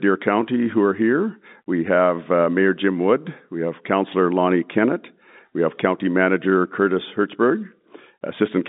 Deer County who are here. We have uh, Mayor Jim Wood, we have Councillor Lonnie Kennett, we have County Manager Curtis Hertzberg, Assistant